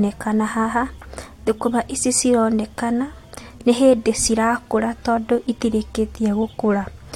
ũronekana haha, thũkũma ici cironekana, nĩ hĩndĩ cirĩkũra tondũ citirĩkĩtie gũkũra.